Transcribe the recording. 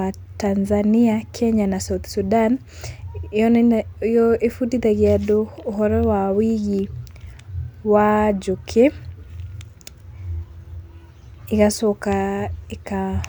Tanzania, Kenya na South Sudan, ĩbundithagia andũ ũhoro wa wĩigi wa njũkĩ ĩgacoka